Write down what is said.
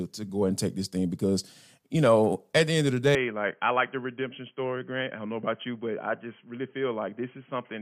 to go and take this thing because you know at the end of the day, like I like the redemption story, Grant. I don't know about you, but I just really feel like this is something